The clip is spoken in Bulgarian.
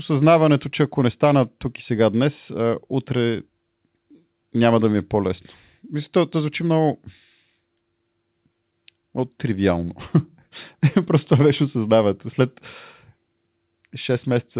осъзнаването, че ако не стана тук и сега днес, а, утре няма да ми е по-лесно. Мисля, това звучи много от тривиално. просто това беше осъзнаването. След 6 месеца